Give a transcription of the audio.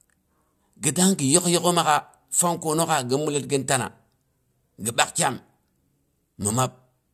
gi dang gi yok yok'ummaak'a, swang konok'aak'a, gin mulit gɨn tana, gi bakk kyami mi mab